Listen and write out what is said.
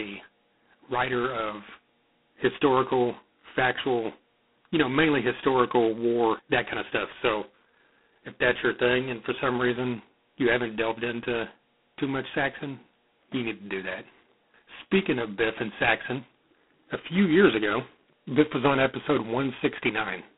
a writer of historical, factual, you know, mainly historical, war, that kind of stuff. So if that's your thing and for some reason you haven't delved into too much Saxon, you need to do that. Speaking of Biff and Saxon, a few years ago, Biff was on episode 169.